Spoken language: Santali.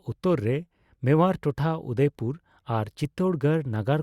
ᱩᱛᱛᱟᱹᱨ ᱨᱮ ᱢᱮᱣᱟᱨ ᱴᱚᱴᱷᱟ, ᱩᱫᱚᱭᱯᱩᱨ ᱟᱨ ᱪᱤᱛᱛᱳᱲᱜᱚᱲ ᱱᱟᱜᱟᱨ